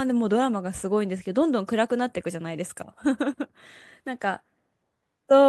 半でもうドラマがすごいんですけど、どんどん暗くなっていくじゃないですか。なんか、そ